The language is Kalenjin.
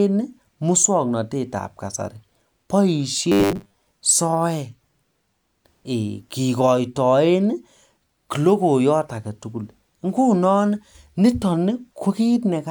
muswongnotet tab kasari boisien soet ee kigoitoen logoyot aketugul ingunon niton kobkit